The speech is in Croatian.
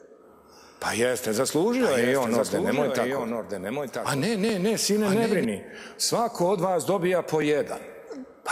Pa jeste, zaslužio je i on orden, nemoj tako. A ne, ne, ne, sine, ne brini. Svako od vas dobija po jedan. Pa